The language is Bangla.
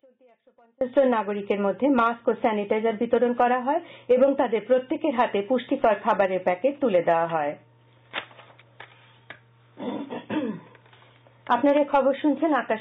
চলতি একশো পঞ্চাশ জন নাগরিকের মধ্যে মাস্ক ও স্যানিটাইজার বিতরণ করা হয় এবং তাদের প্রত্যেকের হাতে পুষ্টিকর খাবারের প্যাকেট তুলে দেওয়া হয় খবর শুনছেন